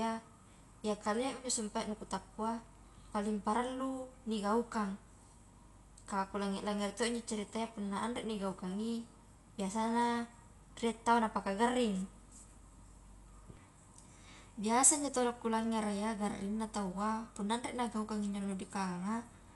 iya, iya kalemi injo sumpae nu kutappua paling parallu ni gaukang kah kulange-langere to injo carita iya punna anre ni gaukkangi, biasana rie tau napaka garring, biasa njo todo kulangere iya garringna taua punna anre nagaukangi injo nu dikuanganga,